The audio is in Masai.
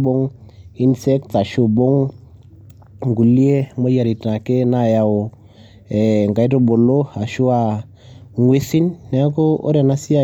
niibung' insects ashu iibung' nkulie moyiaritin ake naayau ee inkaitubulu ashu aa ing'uesin. Neeku ore ena siai